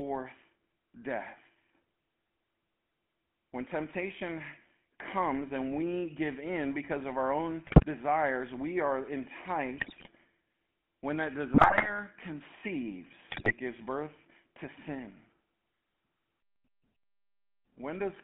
forth death. When temptation comes and we give in because of our own desires, we are enticed. When that desire conceives, it gives birth to sin. When does